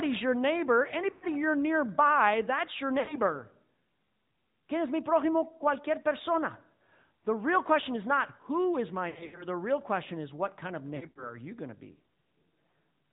your neighbor. Anybody you're nearby, that's your neighbor. ¿Quién es mi prójimo? Cualquier persona. The real question is not who is my neighbor. The real question is what kind of neighbor are you going to be?